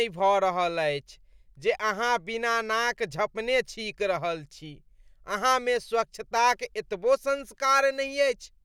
नहि भऽ रहल अछि जे अहाँ बिना नाक झँपने छींकि रहल छी। अहाँमे स्वच्छताक एतबो संस्कार नहि अछि ?